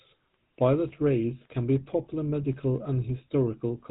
violet rays can be popular medical and historical